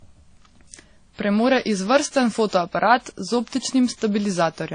Premore izvrsten fotoaparat, z optičnim stabilizatorjem.